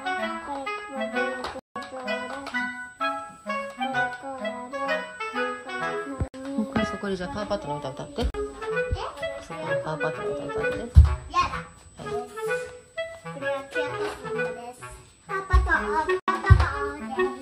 じゃあパーパットの歌歌ってそこパーパットの歌歌ってやだ、はい、これはキュアパスのですパーパットパーパット